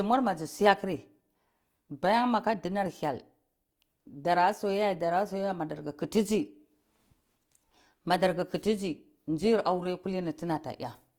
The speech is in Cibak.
mur madzi siyakiri baname aka dinar hyel dara soyaya dara soyaya ma dar dza kitidzi nzir aure kulini tida raya